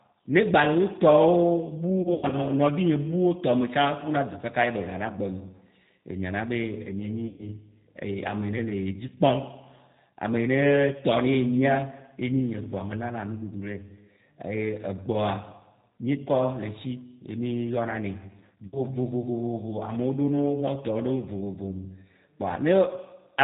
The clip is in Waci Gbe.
ne gbanyi tɔwo buwo, alo nɔvinye buwo tɔme tsã, ƒuna du kakaa ye be vana gbɔnye, ye nyana be enye nyi ameyi nele ye dzi kpɔm, ameyi neee tɔ ye ye nyia, yenyi nye kpoa me nana nuɖuɖu nɛ. Eye egbɔa, nyikɔ le esi ye miyɔna nɛ vovovovovo. Amowo ɖo wotsã tɔ ɖewo vovovovovo, ne